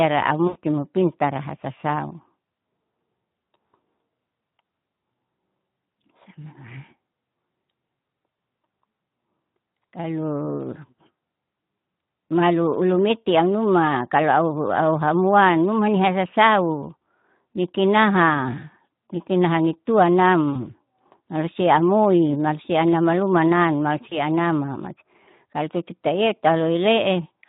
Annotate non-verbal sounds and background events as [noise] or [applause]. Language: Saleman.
ajara aumusti mupintara hasasau. [noise] kalo malu mati amnuma kalo auhamuan numa nihasasau nikinaha, nikinaha nituanam malusia amoi, malusia anama lumanam malusia anama. Kalo tutu taiewa tauloile'e.